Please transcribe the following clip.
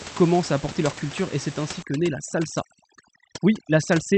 commencent à apporter leur culture et c'est ainsi que naît la salsa. Oui, la,